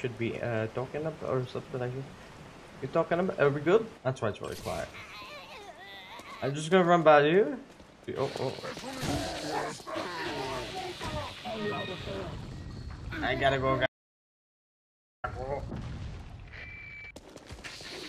should be uh, talking about or something I should be talking about. Are we good? That's why it's really quiet. I'm just gonna run by you. Oh, oh. I gotta go, gotta gotta go.